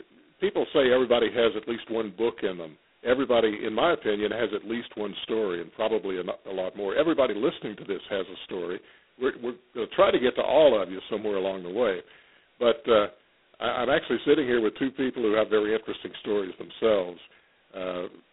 people say everybody has at least one book in them everybody, in my opinion, has at least one story and probably a, a lot more. Everybody listening to this has a story. We're, we're going to try to get to all of you somewhere along the way. But uh, I, am actually sitting here with two people who have very interesting stories themselves. Uh,